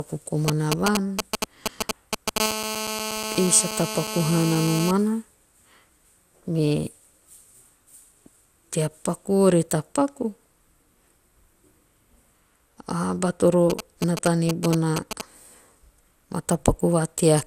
komana vaan sa tapaku haana. Me tea paku ore tapaku. a abat toro nata nibona matapaku va tea